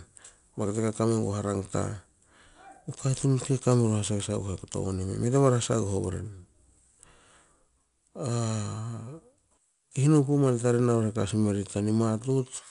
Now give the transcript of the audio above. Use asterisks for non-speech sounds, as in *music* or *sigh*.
bakte kaka menugu harangta u katun rke kameru has hasongo ke koto wni me? Mte mar hasagho woren?A *hesitation* i hunu pumal taren eka smeri ta ni matut?